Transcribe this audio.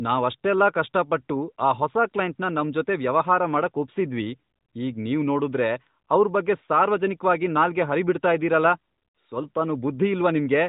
ನಾವ್ ಅಷ್ಟೆಲ್ಲ ಕಷ್ಟ ಪಟ್ಟು ಆ ಹೊಸ ಕ್ಲೈಂಟ್ನ ನಮ್ ಜೊತೆ ವ್ಯವಹಾರ ಮಾಡಕ್ ಒಪ್ಸಿದ್ವಿ, ಈಗ್ ನೀವ್ ನೋಡುದ್ರೆ ಅವ್ರ್ ಬಗ್ಗೆ ಸಾರ್ವಜನಿಕ್ವಾಗಿ ನಾಲ್ಗೆ ಹರಿಬಿಡ್ತಾ ಇದೀರಲ, ಸ್ವಲ್ಪನೂ ಬುದ್ಧಿ ಇಲ್ವಾ ನಿಮ್ಗೆ?!